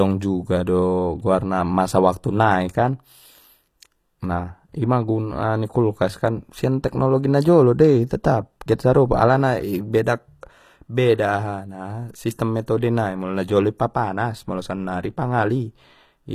adong juga do goarna masa waktu nai kan, nah ima guna ni kulkas sian teknologi na jolo dei tetap get sarupo alana i bedak-beda ahana sistem metode nai molo na jolo i papanas molo sannari ipangali